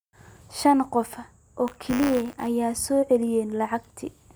Shan qof oo kaliya ayaa soo celiyay lacagtii.